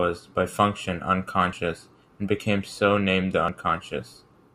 was, by function, unconscious, and became so named the Unconscious.